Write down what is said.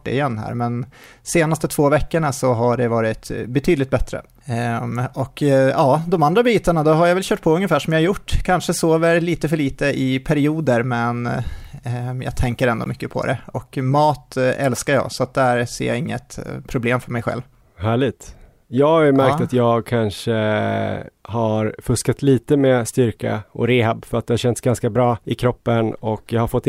det igen här men senaste två veckorna så har det varit betydligt bättre. Ehm, och ja, de andra bitarna då har jag väl kört på ungefär som jag gjort. Kanske sover lite för lite i perioder men ehm, jag tänker ändå mycket på det. Och mat älskar jag så att där ser jag inget problem för mig själv. Härligt. Jag har ju märkt ja. att jag kanske har fuskat lite med styrka och rehab för att det har känts ganska bra i kroppen och jag har fått